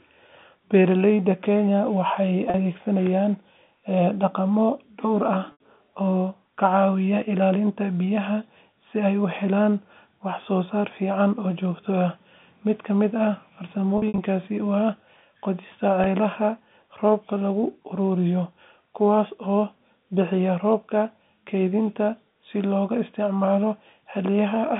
Beeralayda Kenya waxay adeegsadaan dhaqamo dhowr ah oo ka caawinaya ilaalinta biyaha si ay u helaan waxsoosaar fiican oo joogto ah. Mid ka mid ah farsamooyinkaasi waa qodista ceelasha roobka lagu ururiyo, kuwaas oo biyaha roobka kaydiya si loogu isticmaalo xilliyada